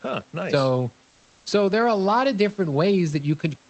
Huh, nice. So so there are a lot of different ways that you could,